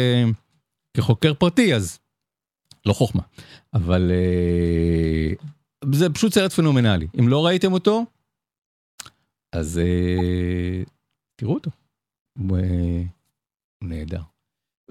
כחוקר פרטי, אז לא חוכמה, אבל אה, זה פשוט סרט פנומנלי. אם לא ראיתם אותו, אז אה, תראו אותו. אה, הוא נהדר.